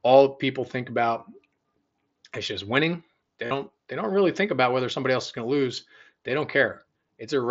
All people think about is just winning. They don't they don't really think about whether somebody else is going to lose. They don't care. It's